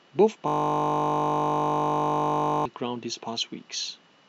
both the ground these past weeks